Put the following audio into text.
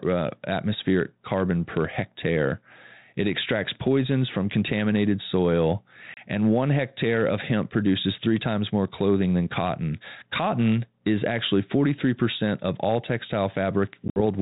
uh, atmospheric carbon per hectare it extracts poisons from contaminated soil, and one hectare of hemp produces three times more clothing than cotton. Cotton is actually 43% of all textile fabric worldwide